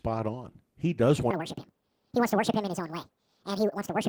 spot on. He does want to worship him. He wants to worship him in his own way, and he wants to worship